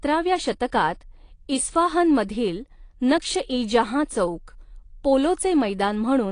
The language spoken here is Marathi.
सतराव्या शतकात, इस्फहानमधील नक्श इ जहाँ चौक, पोलोचे मैदान म्हणून